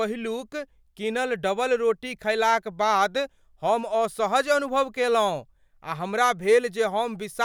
पहिलुक कीनल डबलरोटी खयलाक बाद हम असहज अनुभव कयलहुँ आ हमरा भेल जे हम